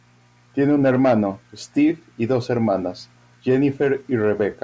Tiene un hermano, Steve, y dos hermanas, Jennifer y Rebecca.